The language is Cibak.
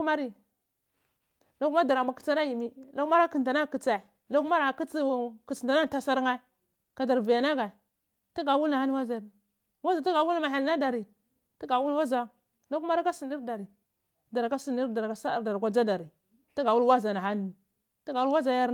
lahumari dara muar kitsi ana gu yimi lakumar a kutsunta aloghe ntasar nheh kadar vianaghe tugadu wul ahani wadziyarni tuga wul ni ma hyel nadari lakumar aka ksunor dari dara kar ahwa dzar dari tgada wul wazagarni ahani tugada wul wadza